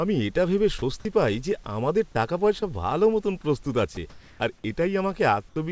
আমি এটা ভেবে স্বস্তি পাই যে আমাদের টাকাপয়সা ভালো মতন প্রস্তুত আছে আর এটাই আমাকে